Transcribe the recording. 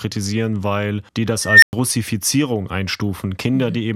kritisieren, weil die das Russifizierung einstufen. Kinder, die eben